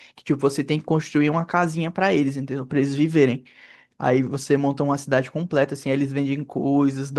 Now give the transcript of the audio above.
que tipo, você tem que construir uma casinha pra eles, entendeu? Pra eles viverem. Aí você monta uma cidade completa, assim, aí eles vendem coisas,